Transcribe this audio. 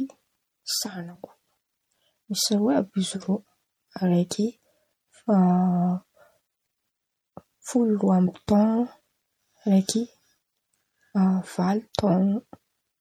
zanako, misy aroe àby izy irô, raiky folo amby taon̈o raiky valo taon̈o,